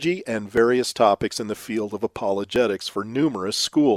and various topics in the field of apologetics for numerous schools.